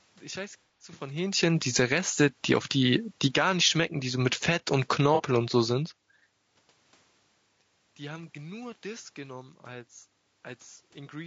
ich weiß, von Hähnchen diese Reste, die auf die, die gar nicht schmecken, die so mit Fett und Knorpel und so sind? Die haben nur das genommen als, als Ingredient,